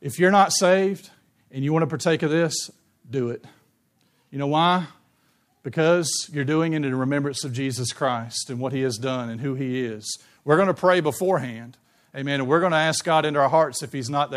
If you're not saved and you want to partake of this, do it. You know why? Because you're doing it in remembrance of Jesus Christ and what He has done and who He is. We're going to pray beforehand. Amen. And we're going to ask God into our hearts if He's not